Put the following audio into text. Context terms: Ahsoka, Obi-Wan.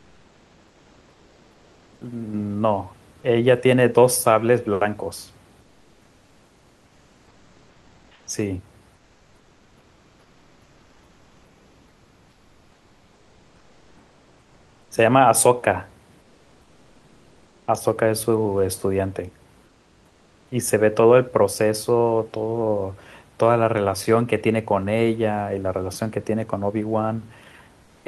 Mm, No, ella tiene dos sables blancos. Sí, se llama Ahsoka. Ahsoka es su estudiante y se ve todo el proceso, todo, toda la relación que tiene con ella y la relación que tiene con Obi-Wan.